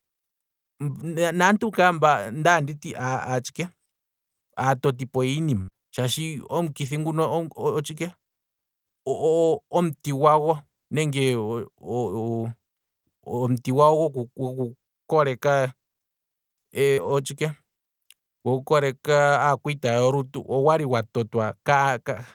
naamba ngaa kwali anditi atshike, aatotipo yiinima, shaashi omukithi nguno otshike, omuti gwago, nenge omuti gwawo goku koleka otshike, goku koleka aakwita yolutu ogwali gwa totwa kaa